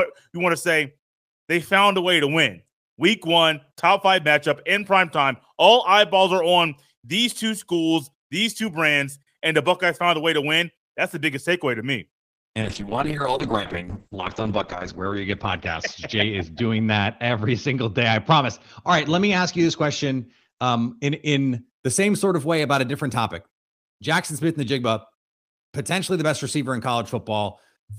want you want to say. They found a way to win. Week one, top five matchup in prime time. All eyeballs are on these two schools these two brands and the Buckeyes found a way to win, that's the biggest takeaway to me. And if you want to hear all the griping, Locked on Buckeyes, wherever you get podcasts, Jay is doing that every single day, I promise. All right, let me ask you this question um, in, in the same sort of way about a different topic. Jaxon Smith-Njigba, potentially the best receiver in college football,